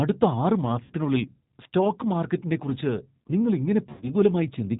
അടുത്ത ആറ് മാസത്തിനുള്ളിൽ സ്റ്റോക്ക് മാർക്കറ്റിനെക്കുറിച്ച് നിങ്ങൾ ഇങ്ങനെ പ്രതികൂലമായി